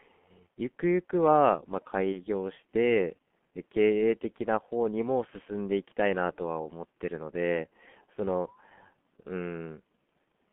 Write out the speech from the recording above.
ゆくゆくはまあ開業してで経営的な方にも進んでいきたいなとは思ってるのでそのうん